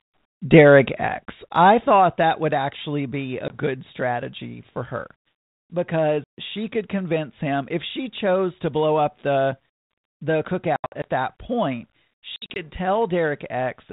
Derek X," I thought that would actually be a good strategy for her because she could convince him if she chose to blow up the the cookout at that point, she could tell Derek X